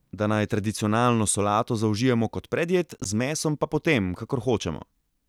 Da naj tradicionalno solato zaužijemo kot predjed, z mesom pa potem, kakor hočemo.